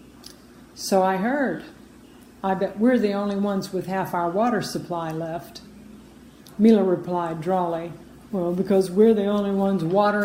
So I heard. I bet we're the only ones with half our water supply left. Mila replied dryly, Well, because we're the only ones watering